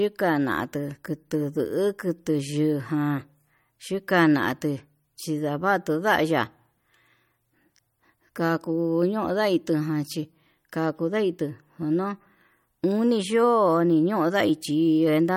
chikanatu kutudu'u kutu yuu ján, xhikanatu xhikono tuvaya kakunundai kunachí, kakundatu ngunó uni yo'o nino ndai chí, ndá